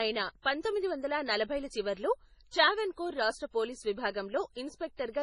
ఆయన పంతొమ్మిది వందల నలభైల చివరలో ట్రావెన్కోర్ రాష్ట్ర పోలీసు విభాగంలో ఇన్స్పెక్టర్గా